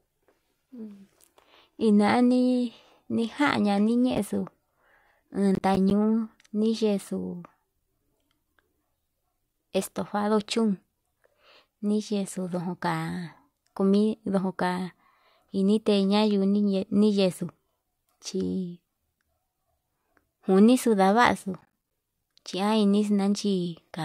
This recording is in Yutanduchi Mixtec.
Inani nijaña niñexu untañun niyexu estofaduu chún, ka'a kuni ndoka inite te yañuni niyexuu chi unixu ndavaxu chia inix nanchi